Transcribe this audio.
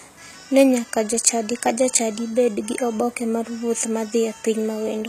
ne nyaka jachadi ka jachadi bed gi oboke mag wuoth mar dhi e piny ma wendo.